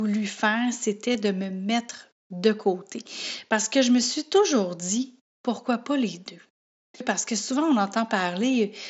faire, c'était de me mettre de côté. Parce que je me suis toujours dit, pourquoi pas les deux? Parce que souvent, on entend parler,